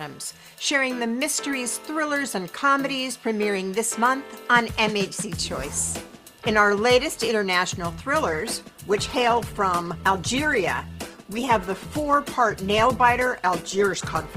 Adams, sharing the mysteries, thrillers, and comedies premiering this month on MHz Choice. In our latest international thrillers, which hail from Algeria we have the four-part nail biter Algiers